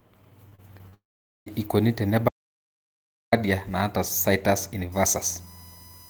ikoni tenebaki dextrocadia naata situs inversus?